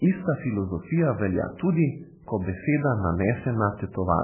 Ista filozofija velja tudi, ko beseda nanese na tetovaže.